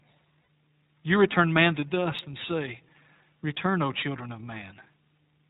You return man to dust and say, Return, O children of man.